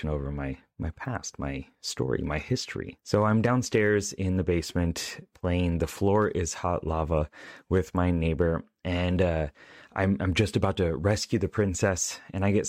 over my my past, my story, my history. So I'm downstairs in the basement playing The Floor is Hot Lava with my neighbor, and uh, I'm, I'm just about to rescue the princess, and I get